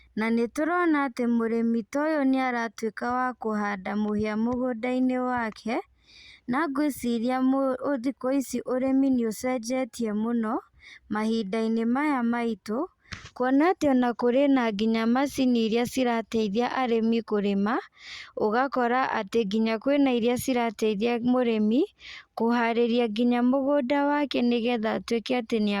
na nĩtũrona atĩ mũrĩmi ta ũyũ nĩaratuĩka wa kũhandũ mahĩa mũgũndainĩ wake, na ngwĩciria mu thikũ ĩci ũrĩmi nĩũcenjetie mũno, mahindainĩ maya maitũ, kuona atĩ ona kũrĩ na nginya macini iria cirateithia arĩmi kũrĩma, ũgakora atĩ nginya kwĩna iria cirateithia mũrĩmi, kũharĩria nginya mũgũnda wake nĩgetha atuĩke atĩ